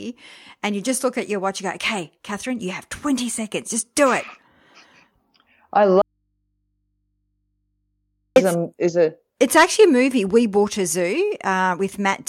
And you just look at your watch, you go, okay, Catherine, you have 20 seconds, just do it. I love is it's, a, is a, it's actually a movie, We Bought a Zoo, uh, with Matt